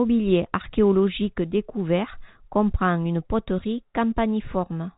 mobilier archéologique découvert comprend une poterie campaniforme.